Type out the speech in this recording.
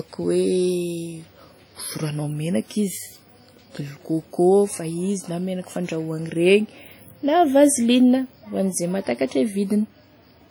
hoe osoranao menaky izy, diloilo coco fa izy na menaky fandrahoagny regny na vaseline hoan'izay mahatakatry e vidiny.